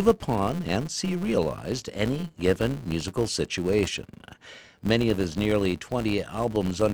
upon and see realized any given musical situation. Many of his nearly 20 albums under